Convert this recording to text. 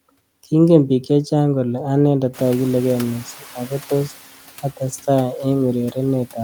Kingen bik. chechang kole anendet akiligei missing ako tos atestai eng urerenet